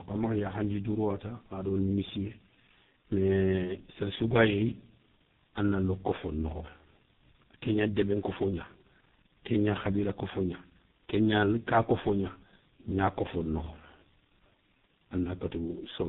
tokha makha yakhandji douro ya ta ado nimissiyé, mé séréssou ga yéyi a na lo kofo nokho, ké gna débé nkofo gna, ké gna khabila kofo gna. Ké gna ka kofo gna gna kofo nokho, a na katou soro